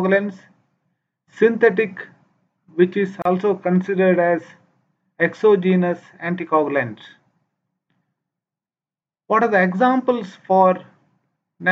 Synthetic, which is also considered as exogenous anticoagulants. What are the examples for